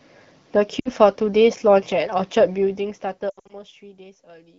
the queue for today's launch at Orchard Building started almost three days early